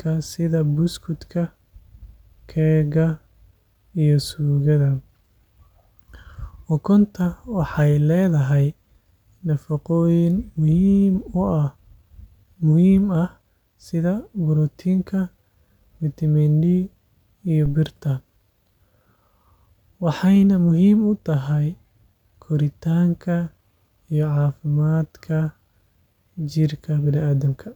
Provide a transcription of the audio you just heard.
sida buskudka, keega iyo suugada. Ukunta waxay leedahay nafaqooyin muhiim ah sida borotiinka, fiitamiin D iyo birta, waxayna muhiim u tahay koritaanka iyo caafimaadka jirka.